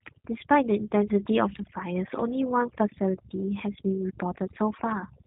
despite the intensity of the fires only one fatality has been reported so far